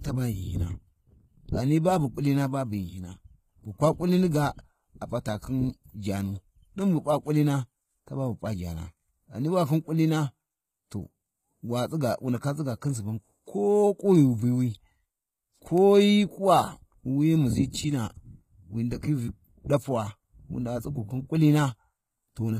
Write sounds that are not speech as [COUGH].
taɓa ghinhyina, ghani babu ƙulina babu ghinhyina, ba kwa kulini ga ap’a ta khin jaanu, ɗin bu p’a kulina, taba bu p’a jaana ghani wa khin kulina, to wu ndaka tsiga khin Suban ko ƙwu ghi wi biwi, ko hyi ƙuwa wi muʒi cina wu ndakhi [NOISE] ɗafuwa, wa tsigu khin ƙulina, to wu